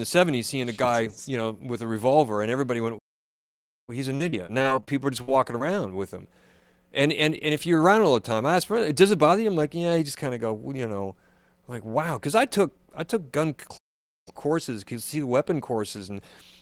the 70s seeing a guy, you know, with a revolver and everybody went, he's an idiot. Now people are just walking around with them. And, and, and if you're around all the time, I ask, does it bother you? I'm like, yeah, you just kind of go, well, you know, I'm like, wow. Because I took, I took gun courses, concealed weapon courses, and,